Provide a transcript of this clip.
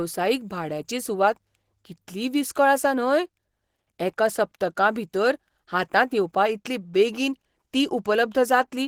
वेवसायीक भाड्याची सुवात कितली विसकळ आसा न्हय? एका सप्तका भितर हातांत येवपा इतली बेगीन ती उपलब्ध जातली